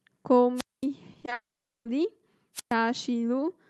Koh Hiang Julie Chia Shi Lu